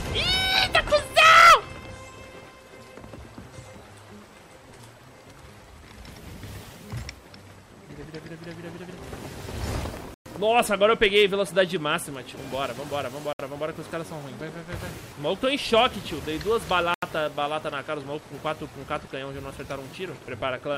Ih! vira, vira, vira, vira, vira, vira. Nossa, agora eu peguei velocidade máxima, tio. Vambora, vambora, vambora, vambora, que os caras são ruins. Vai, vai, vai, vai. Os em choque, tio. Dei duas balatas balata na cara, os malucos com quatro, com quatro canhões já não acertaram um tiro. Prepara, clã.